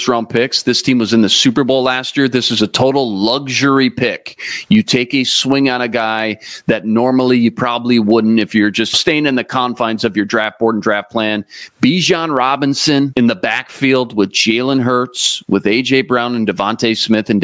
round picks. This team was in the Super Bowl last year. This is a total luxury pick. You take a swing on a guy that normally you probably wouldn't if you're just staying in the confines of your draft board and draft plan. Bijan Robinson in the backfield with Jalen Hurts, with AJ Brown and DeVonta Smith and